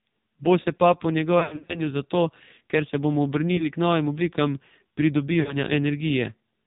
Bo se pa po njegovem mnenju zato, ker se bomo obrnili k novim oblikam pridobivanja energije.